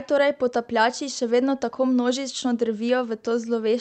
torej potapljači še vedno tako množično drvijo v to zlovešče